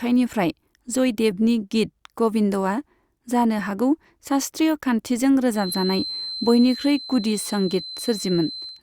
जौथाइनिफ्राय जयदेवनि गीत ग'विन्दआ जानो हागौ शास्त्रीय खान्थिजों रोजाबजानाय बयनिख्रुइ गुदि संगित सोरजिमोन